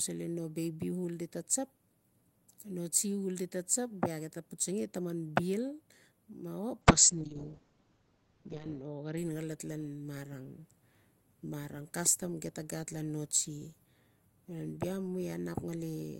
amusili no baby uul di ta tsap no tsi uul di ta tsap bia gem ta putsangi taman bil o ma pas niu bia no xarin xolot lan mara-mara kastam gem ta gat notsi male bia mu iaa nap ngali